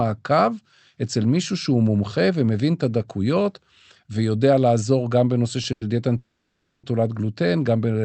מעקב אצל מישהו שהוא מומחה ומבין את הדקויות, ויודע לעזור גם בנושא של דיאטה נטולת גלוטן, גם